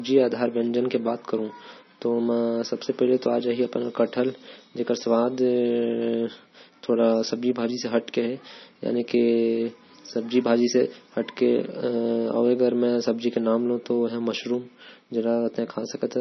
सब्जी के बात करना होही। जेके मांस के जगह खाना चाही ओ हो सकत है। कटहल मशरुम अउ बीन्स ए सब मे तै। मांस के